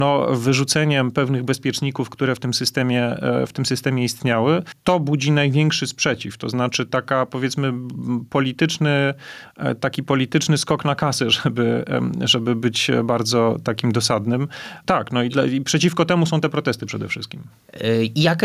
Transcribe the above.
no, wyrzuceniem pewnych bezpieczników, które w tym systemie, e, w tym systemie istniały, to budzi największy sprzeciw. To znaczy taka, powiedzmy, polityczny, e, taki polityczny skok na kasę, żeby, żeby być bardzo takim dosadnym. Tak, no i, dla, i przeciwko temu są te protesty przede wszystkim. I e, jaka